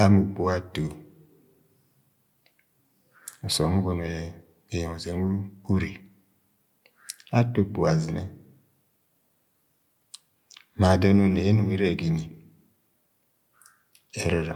ama okpuga ato-o osom ulẹ ugọnọ yẹ ga eyeng ọhẹng u-ure ma adọn ọnnẹ yẹ emung ere yẹ ga imi erɨ rɨm